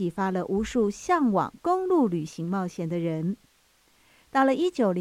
发了无数向往公路旅行冒险的人。到了一九